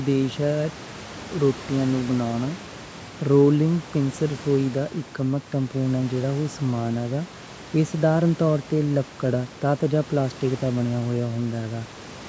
اُਦੇش روٹیاں نوں بیلنا ہوندا ہے۔ رولنگ پنز رسوئی دا اک مہتوپورن سامان ہے جو ہر گھر وچ ہوندا ہے۔ ایہ عام طور تے لکڑ، لوہا اتے پلاسٹک دا بنیا ہوندا ہے۔